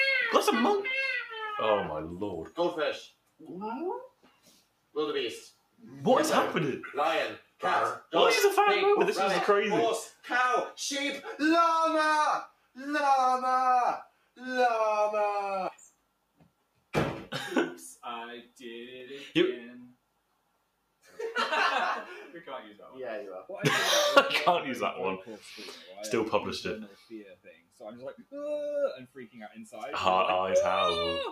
That's a monk. Oh my lord. Goldfish. Wildebeest. What is happening? Lion. Cat. Dog, this is a fan This is crazy. Horse cow, sheep, llama, llama, llama. Oops, I did it again. we can't use that one. Yeah, you are. What I can't use that one. Still published it. Fear thing. So I'm just like, and freaking out inside. Heart eyes Howell.